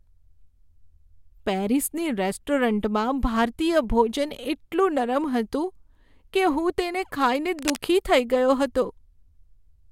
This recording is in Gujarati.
પેરિસની રેસ્ટોરન્ટમાં ભારતીય ભોજન એટલું નરમ હતું કે હું તેને ખાઈને દુઃખી થઈ ગયો હતો.